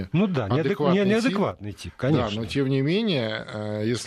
Ну да, неадекватный, неадекватный тип. тип, конечно. Да, но тем не менее,